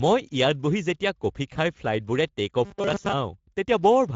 মই ইয়াত বহি যেতিয়া কফি খাই ফ্লাইটবোৰে টে'ক অফ্ কৰা চাওঁ তেতিয়া বৰ